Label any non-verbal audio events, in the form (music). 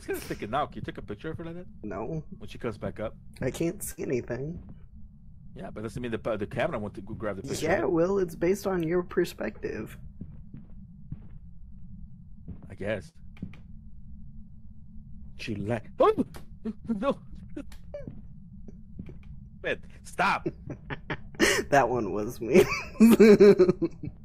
kind of sticking out. Can you take a picture of her like that? No. When she comes back up? I can't see anything. Yeah, but doesn't mean the, the camera want to grab the picture. Yeah, well, it's based on your perspective. I guess. She left. Oh! (laughs) No! Wait, stop! (laughs) that one was me.